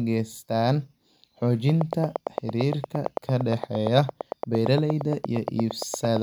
geystaan ??xoojinta xiriirka ka dhexeeya beeralayda iyo iibsadayaasha.